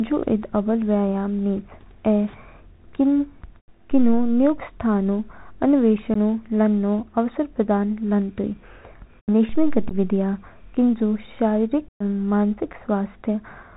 जू इद अबोल व्यायाम निज ऐ किनू न्यूग स्थानऊ अन्वेषण लानो अवसर प्रदान लानतो। निशमि गतिविधियाँ किनजू शारीरिक रंग मानसिक स्वास्थ्य